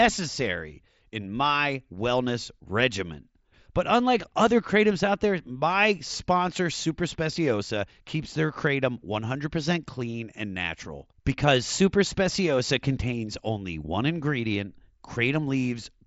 necessary in my wellness regimen. But unlike other Kratoms out there, my sponsor, Super Speciosa, keeps their Kratom 100% clean and natural because Super Speciosa contains only one ingredient Kratom leaves